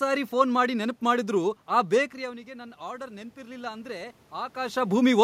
ಸಾರಿ phone ಮಾಡ್ ನೆನ್ಪ್‌ ಮಾಡಿದ್ರೂ‌ ಆ ಬೇಕ್ರಿಯವ್ನಿಗೆ ನನ್‌ ಆರ್ಡರ್‌ ನೆನ್ಪಿರ್ಲಿಲ್ಲ ಅಂದ್ರೆ ಆಕಾಶ ಭೂಮಿ